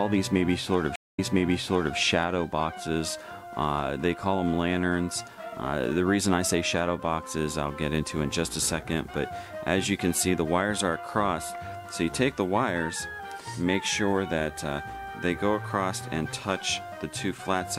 these maybe sort of shadow boxes. Uh, they call them lanterns. Uh, the reason I say shadow boxes I'll get into in just a second, but as you can see the wires are across. So you take the wires make sure that uh, they go across and touch the two flat